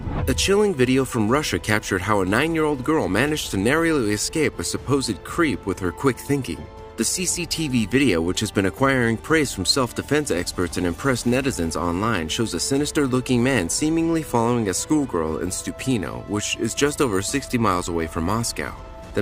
A chilling video from Russia captured how a nine-year-old girl managed to narrowly escape a supposed creep with her quick thinking. The CCTV video, which has been acquiring praise from self-defense experts and impressed netizens online, shows a sinister-looking man seemingly following a schoolgirl in Stupino, which is just over 60 miles away from Moscow. The